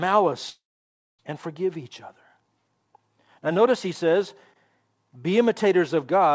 malice, and forgive each other. Now, notice he says, Be imitators of God